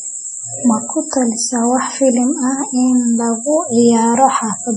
Ma ku talisaa wax filim ah in lagu ciyaaro xaafadayda?